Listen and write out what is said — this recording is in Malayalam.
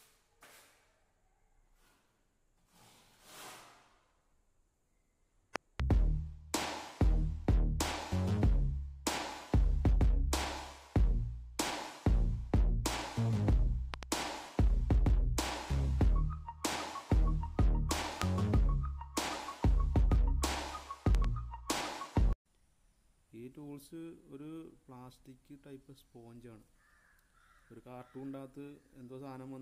ടൂൾസ് ഒരു പ്ലാസ്റ്റിക് ടൈപ്പ് സ്പോഞ്ചാണ് ഒരു കാർട്ടൂണിൻ്റെ എന്തോ സാധനം